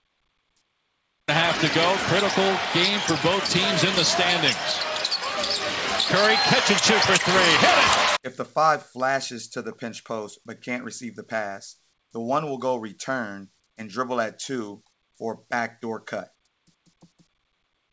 Half to go. Critical game for both teams in the standings. Curry catches two for three. Hit it. If the five flashes to the pinch post but can't receive the pass, the one will go return and dribble at two for backdoor cut.